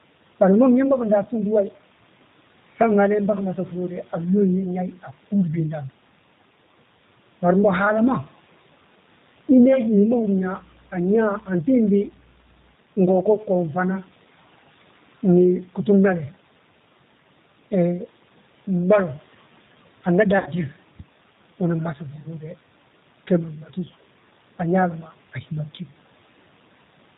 bari wi ma biñaŋ ma bindúba tu ndúwayi, san Haala imbagi masi frude, a winooni nyaayi a bgúudi biinda ma. Bari Haala ma, hi mee gí hi ma húrin yaa anñaa antimbi, ngogo bgo mfana, ngi gituugnale, he mbolo, anan daajir, unan masi frude gee ma gdúbatu a Ñaali ma a hí ma gíw.